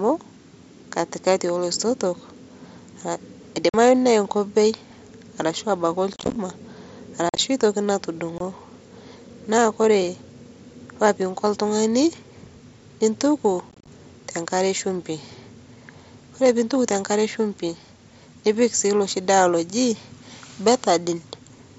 katikati ooloisoto eidimayu naa enkobei anaa olchuma arashuu ketii toki natudung'o naa koree eneiko oltung'ani intuku tenkare eshumbi nipik sii looshi dawa oji bettergent